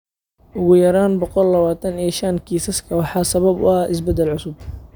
Ugu yaraan boqolkiba lawatan iyo shan kiisaska waxaa sabab u ah isbedel cusub.